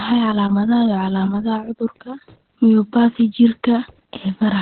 maxay calaamadaha iyo calaamadaha cudurka myopathy jirka ee faraha?